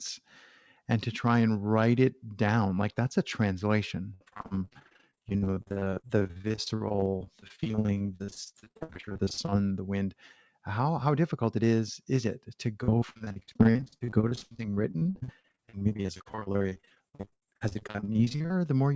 and to try and write it down like that's a translation from you know the the visceral the feeling the the temperature the sun the wind how how difficult it is is it to go from that experience to go to something written and maybe as a corollary like has it gotten easier the more